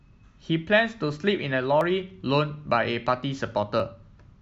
he plans to sleep in a lorry loan by a party supporter